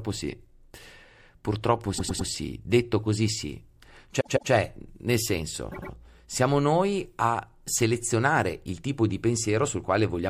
sì, purtroppo sì, detto così sì, cioè nel senso siamo noi a selezionare il tipo di pensiero sul quale vogliamo